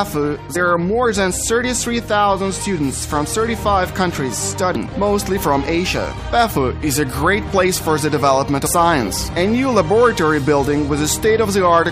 FEFU, there are more than 33,000 students from 35 countries studying, mostly from Asia. FEFU is a great place for the development development science. A new laboratory building with state-of-the-art